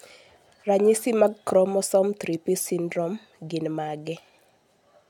ranyisi mag chromosome 3p syndrome gin mage?